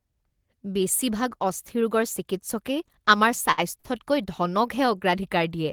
বেছিভাগ অস্থিৰোগৰ চিকিৎসকেই আমাৰ স্বাস্থ্যতকৈ ধনকহে অগ্ৰাধিকাৰ দিয়ে